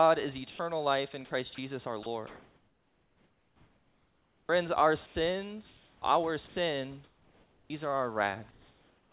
is eternal life in Christ Jesus our Lord. Friends, our sins, our sin, these are our rags.